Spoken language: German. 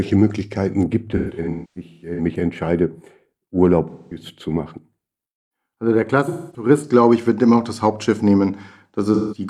Welche Möglichkeiten gibt es denn, wenn ich mich entscheide, Urlaub Just zu machen? Also der klassische Tourist, glaube ich, wird immer noch das Hauptschiff nehmen. Das die